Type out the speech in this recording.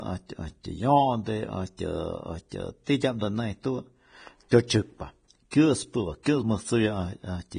äjtyä äjtyä yo'nte, äjtyä äjtyä titya'mtä nä'ijtupä tyotzyäkpa kyä'spä'pä, kyä'smäjtzäpya ajtyä äjtyä